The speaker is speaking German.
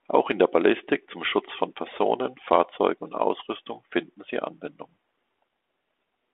Auch in der Ballistik zum Schutz von Personen, Fahrzeugen und Ausrüstung finden sie Anwendung.